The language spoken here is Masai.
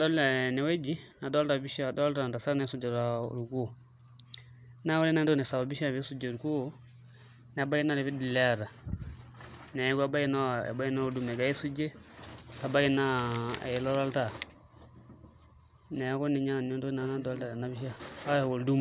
tenadol enewueji adolita ntasati naisujita orkuoo naa ore naai entoki naisababisha pee isuji orkuoo nebaiki naa irpidila eeta, neeku ebaiki naa oldoom egirai aisujie nebaiki naa eilata oltaa, neeku ninye naa nanu entoki nadolita tena pisha arashu oldumu